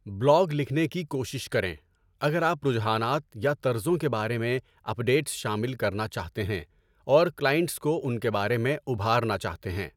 Blog لکھنے کی کوشش کریں اگر آپ رجحانات یا طرزوں کے بارے میں اپڈیٹس شامل کرنا چاہتے ہیں اور کلائنٹس کو ان کے بارے میں ابھارنا چاہتے ہیں۔